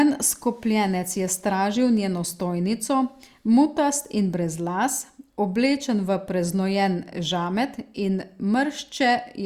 skopljenec je stražil njeno stojnico, mutast in brez las, oblečen v preznojen žamet, in mršče